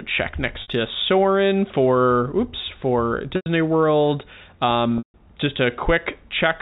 check next to Soarin' for oops for Disney World. Um, just a quick check